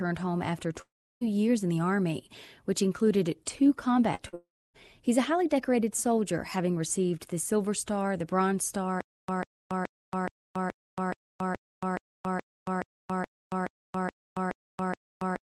home after years in the Army, which included two combat He's a highly decorated soldier, having received the Silver Star, the Bronze Star,